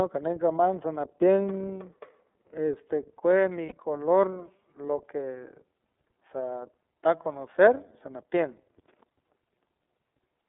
canejs saman somapier este cuen mi color loque satar conocer sanapierj,